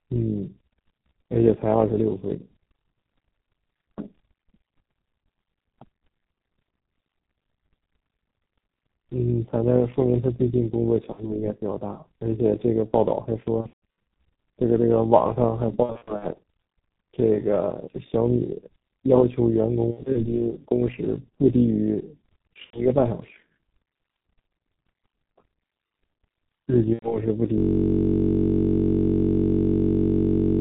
嗯，而且才二十六岁，嗯，反正说明他最近工作强该比较大，而且这个报道还说，这个这个网上还爆出来，这个小米要求员工日均工时不低于十个半小时，日均时不低